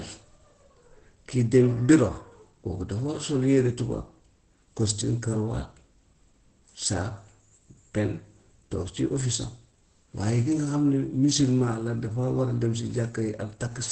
Kiy dem bureau kooku dafa war a sol yére tubaab, costume karawaat, sac, pen, toog ci office(am). Waaye ki nga xam ne musulman la dafa war dem si jàkka yi ak takk